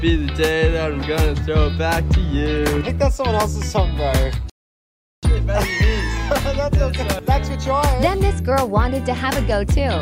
be the day that I'm gonna throw it back to you. I think that's someone else's song, bro. that's okay. Thanks Then this girl wanted to have a go too.